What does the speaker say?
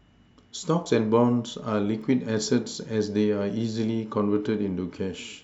stocks and bonds are liquid assets as they are easily converted into cash